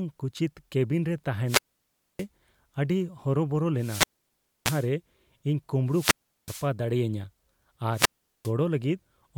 ᱠᱩᱪᱤᱛ ᱠᱮᱵᱤᱱᱨᱮ ᱛᱟᱦᱮᱱ ᱟᱹᱰᱤ ᱦᱚᱨᱚᱵᱚᱨᱚ ᱤᱧ ᱠᱩᱢᱵᱲᱩ ᱫᱟᱲᱮᱭᱟᱹᱧᱟᱹ ᱜᱚᱲᱚ ᱞᱟᱹᱜᱤᱫ